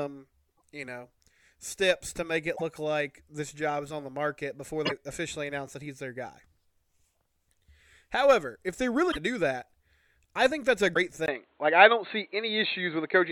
some, you know, steps to make it look like this job is on the market before officially announce that he's their guy. However, if they're really to do that, I think that's a great thing. Like, I don't see any issues with the coaching